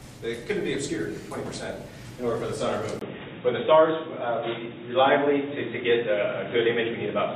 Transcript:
It couldn't be obscured 20% in order for the sun or moon. For the stars, uh, we reliably, to, to get a, a, good image, we need about